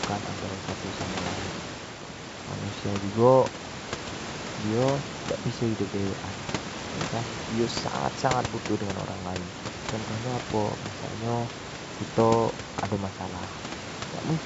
kan anataro satu samo lain, manusia jugo dio dak bisa hidup dewek an iyo kan, dio sangat-sangat butuh dengan orang lain, contoh nyo apo missal nyo kito ado masalah kan dak mungkin